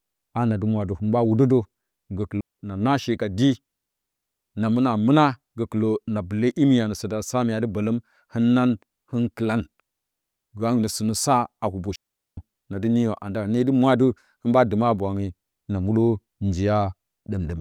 ha na dɨ mwa dɨ huuɓawudətə gəkuə na nashe va dii na muna muna gəkɨlə na bɨlə imi anə sata sa mya dɨ mbələm hin nan hin kilan gəanguə sɨnə sa a huboshi nadɨniyə anda hɨnedɨmwadɨ hinɓa ndumə ha bwanghe na modə njiya domdome.